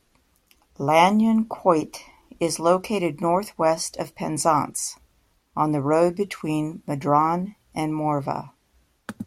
Lanyon Quoit is located northwest of Penzance on the road between Madron and Morvah.